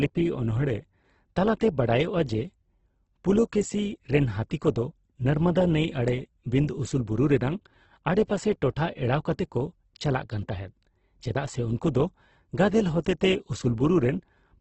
ᱚᱱᱚᱬᱦᱮ ᱛᱟᱞᱟᱛᱮ ᱵᱟᱰᱟᱭᱚᱜ-ᱟ ᱡᱮ ᱯᱩᱞᱚᱠᱮᱥᱤ ᱨᱮᱱ ᱦᱟᱛᱤ ᱠᱚ ᱫᱚ ᱱᱚᱨᱢᱚᱫᱟ ᱱᱟᱹᱭ ᱟᱲᱮ ᱵᱤᱱᱫᱷᱚ ᱩᱥᱩᱞ ᱵᱩᱨᱩ ᱨᱮᱱᱟᱜ ᱟᱰᱮᱯᱟᱥᱮ ᱴᱚᱴᱷᱟ ᱮᱲᱟᱣ ᱠᱟᱛᱮᱫ ᱠᱚ ᱪᱟᱞᱟᱜ ᱠᱟᱱ ᱛᱟᱸᱦᱮᱫ, ᱪᱮᱫᱟᱜ ᱥᱮ ''ᱩᱱᱠᱩ ᱫᱚ ᱜᱟᱫᱮᱞ ᱦᱚᱛᱮᱛᱮ ᱩᱥᱩᱞ ᱵᱩᱨᱩ ᱨᱮᱱ